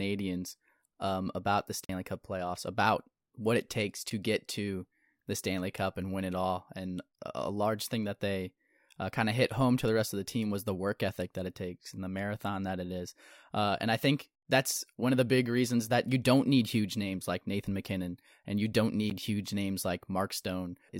canadiens um, about the stanley cup playoffs about what it takes to get to the Stanley Cup and win it all. And a large thing that they uh, kind of hit home to the rest of the team was the work ethic that it takes and the marathon that it is. Uh, and I think that's one of the big reasons that you don't need huge names like Nathan MacKinnon and you don't need huge names like Mark Stone is